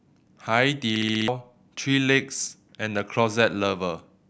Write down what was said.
Hai Di Lao Three Legs and The Closet Lover